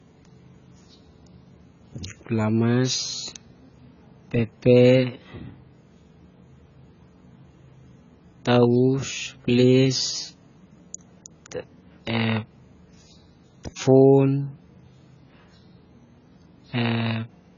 Ep lamas, ep pepe, ep taus, ep les, ep fun, ep fun, ep